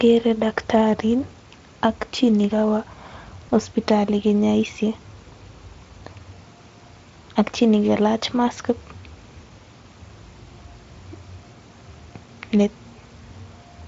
Akerei [daktari] ak chi nekawo kinyaa ak chi nekelach [maskit]